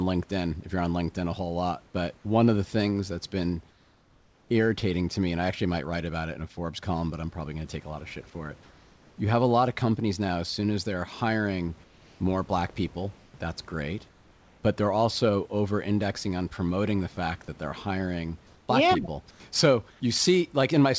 LinkedIn, if you're on LinkedIn a whole lot, but one of the things that's been irritating to me, and I actually might write about it in a Forbes column, but I'm probably going to take a lot of shit for it. You have a lot of companies now, as soon as they're hiring more black people, that's great but they're also over indexing on promoting the fact that they're hiring black yeah. people. So you see, like in my